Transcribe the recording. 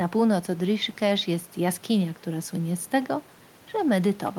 Na północ od Rishikesh jest jaskinia, która słynie z tego, że medytował